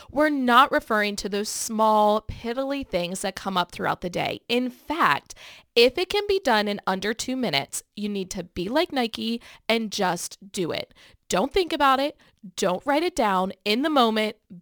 We're not referring to those small, piddly things that come up throughout the day. In fact, if it can be done in under two minutes, you need to be like Nike and just do it. Don't think about it. Don't write it down in the moment.